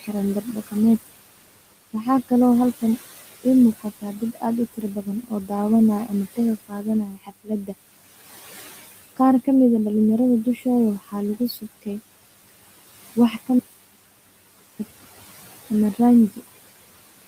xiran dar dhaqameed. Waxaa kalo halkan iga muqata dad aad u tira badan oo daawanaya ama ka qeyb qaadanaya xaflada. Qaar kamid ah dhalinyarada dushooda waxaa lagu subkay wax kamid ama ranji